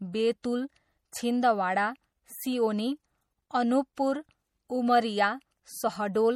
Betul, Chhindwara, Seoni, Anuppur, Umaria, Shahdol